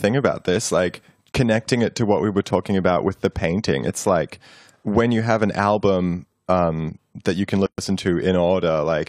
thing about this like connecting it to what we were talking about with the painting. It's like when you have an album um, that you can listen to in order like